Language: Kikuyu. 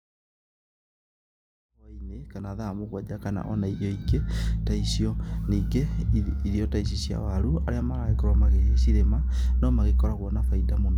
kũrĩa mĩciĩ-inĩ o hwai-inĩ o hwai-inĩ, kana thaa mũgwanja, kana ona irio ingĩ ta icio. Ningĩ irio ta ici cia waru arĩa maragĩkorwo magĩgĩcirĩma no magĩkoragwo na baida mũno